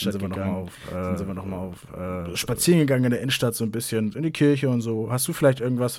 Innenstadt gegangen, dann sind wir nochmal auf äh, spazieren gegangen in der Innenstadt so ein bisschen, in die Kirche und so. Hast du vielleicht irgendwas,